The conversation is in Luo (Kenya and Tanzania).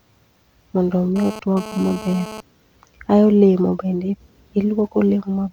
mondo mi otuag maber. Ae olemo bende, ilwoko olemo